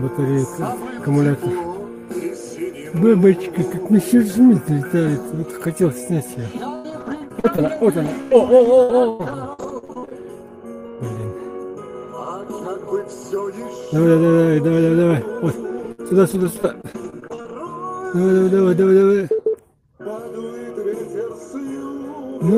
батарейка, аккумулятор. Бабочка, как Мишершмит летает. Вот хотел снять ее. Вот она, вот она. О, о, о, о. Блин. Давай, давай, давай, давай, давай. Вот. Сюда, сюда, сюда. Давай, давай, давай, давай, давай.